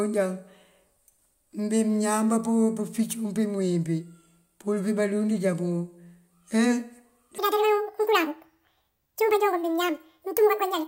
já bí mëñam bá buficoŋ bí mëwín bí, pul pí balund já pun undáataţ kaloŋ ngëkuráaru cúun panjook mëñam muntumu kako ñal.